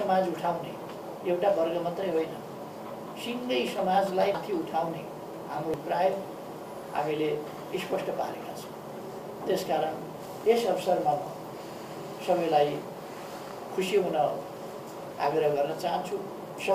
समाज उठाउने एउटा वर्ग मात्रै होइन सिँगै समाजलाई माथि उठाउने हाम्रो अभिप्राय हामीले स्पष्ट पारेका छौँ त्यसकारण यस अवसरमा म सबैलाई खुसी हुन आग्रह गर्न चाहन्छु